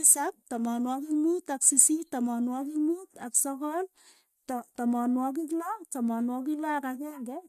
muut ak sogol, tamanwogik loo, tamanwogik loo ak akeng'e,